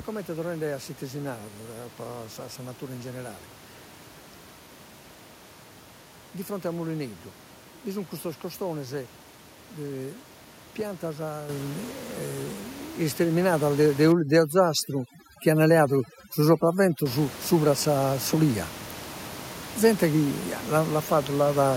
comente torrende a s'ite si narat a sa natura in generale, di fronte a Mulineddu bi sun custos costones piantas isterminadas de de ozastru chi an leadu su sopravvento su supra a sa s'olia, zente chi l'at fattu l'at